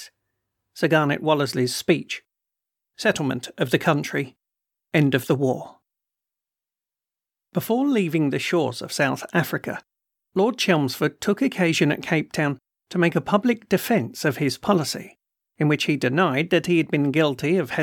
Sir Garnet Wolseley's Speech, Settlement of the Country, End of the War. Before leaving the shores of South Africa, Lord Chelmsford took occasion at Cape Town to make a public defence of his policy, in which he denied that he had been guilty of